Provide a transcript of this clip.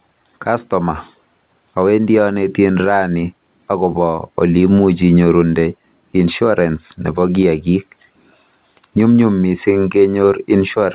Kastoma. Awendi anetin rani akobo oleimuch inyorunde insurance nebo kiagik. Nyumnyum mising kenyor Insurance